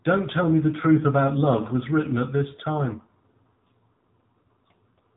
"Don't Tell Me the Truth About Love" was written at this time.